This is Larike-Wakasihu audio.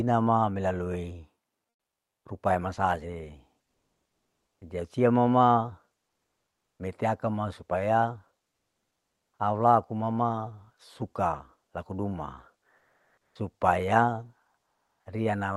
ma melalui rupai masaasi, jasia mama metia kama supaya au laku mama suka, laku duma, supaya riya nala